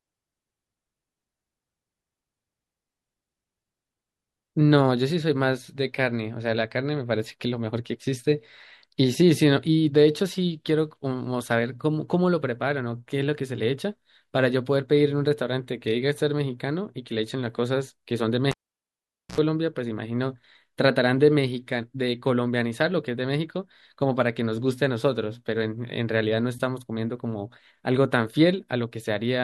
No, yo sí soy más de carne, o sea, la carne me parece que es lo mejor que existe. Y sí, sí, no, y de hecho sí quiero como saber cómo, cómo lo preparan o qué es lo que se le echa para yo poder pedir en un restaurante que diga ser mexicano y que le echen las cosas que son de México, Colombia, pues imagino, tratarán de mexican, de colombianizar lo que es de México como para que nos guste a nosotros, pero en, en realidad no estamos comiendo como algo tan fiel a lo que se haría